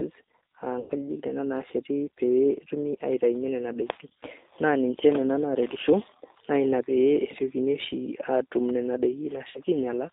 aa nkajijik kuna nasheti petumibaitaunye nona dakin na ninche nona naretisho naina pee esiokini ainyangu nona dakin nasieki ainyala